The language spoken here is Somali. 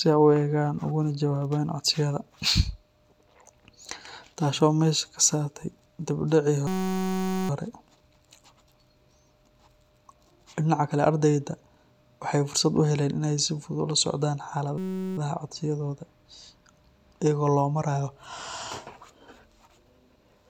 ah u eegaan ugana jawaabaan codsiyada, taasoo meesha ka saartay dib-u-dhacii hore. Dhinaca kale, ardayda waxay fursad u heleen inay si fudud ula socdaan xaaladda codsiyadooda iyadoo loo marayo